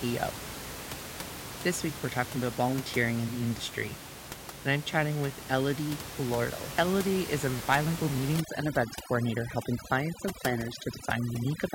BEO. This week, we're talking about volunteering in the industry. And I'm chatting with Elodie Palordal. Elodie is a bilingual meetings and events coordinator helping clients and planners to design unique